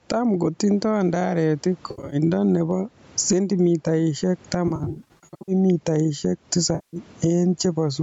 Tam kotindo ndaret koindo nebu seentimitaisiek 10 agoi mitaishek 7 en che